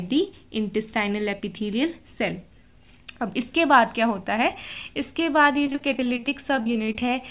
दी intestinal epithelial cell अब इसके बाद क्या होता है इसके बाद ये जो कैटेलिटिक सब यूनिट है